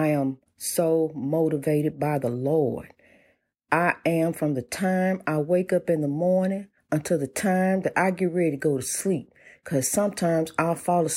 am so motivated by the Lord. I am from the time I wake up in the morning until the time that I get ready to go to sleep. Cause sometimes I'll fall